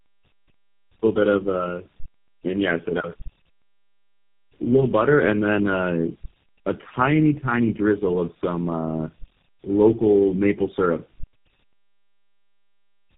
little bit of uh, and yeah, I said I was a little butter, and then uh, a tiny, tiny drizzle of some uh, local maple syrup.